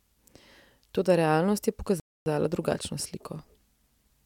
Toda realnost je pokazala drugačno sliko.